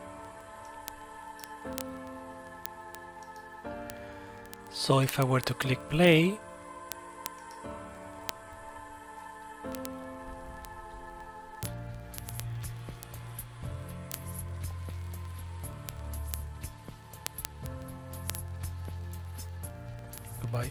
So if I were to click play, goodbye.